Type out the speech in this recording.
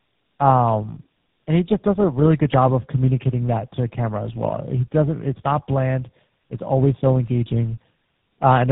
um and he just does a really good job of communicating that to camera as well he doesn't it's not bland it's always so engaging uh, and the